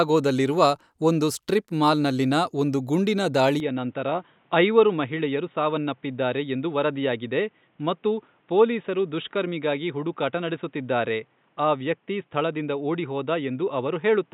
ಚಿಕಾಗೋದಲ್ಲಿರುವ ಒಂದು ಸ್ಟ್ರಿಪ್ ಮಾಲ್ನಲ್ಲಿನ ಒಂದು ಗುಂಡಿನ ದಾಳಿಯ ನಂತರ ಐವರು ಮಹಿಳೆಯರು ಸಾವನ್ನಪ್ಪಿದ್ದಾರೆ ಎಂದು ವರದಿಯಾಗಿದೆ ಮತ್ತು ಪೊಲೀಸರು ದುಷ್ಕರ್ಮಿಗಾಗಿ ಹುಡುಕಾಟ ನಡೆಸುತ್ತಿದ್ದಾರೆ, ಆ ವ್ಯಕ್ತಿ ಸ್ಥಳದಿಂದ ಓಡಿಹೋದ ಎಂದು ಅವರು ಹೇಳುತ್ತಾರೆ.